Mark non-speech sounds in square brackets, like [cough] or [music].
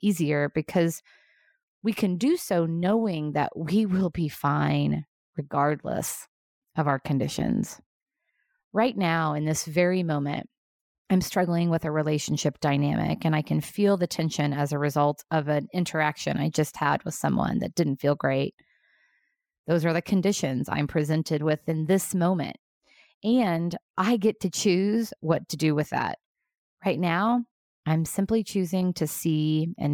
easier because we can do so knowing that we [laughs] will be fine regardless of our conditions. Right now, in this very moment, I'm struggling with a relationship dynamic and I can feel the tension as a result of an interaction I just had with someone that didn't feel great. Those are the conditions I'm presented with in this moment. And I get to choose what to do with that. Right now, I'm simply choosing to see and